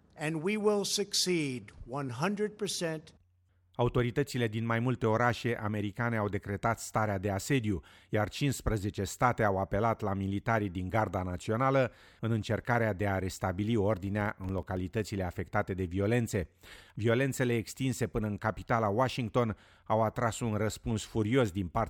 and we will succeed 100% Autoritățile din mai multe orașe americane au decretat starea de asediu, iar 15 state au apelat la militarii din Garda Națională în încercarea de a restabili ordinea în localitățile afectate de violențe. Violențele extinse până în capitala Washington au atras un răspuns furios din partea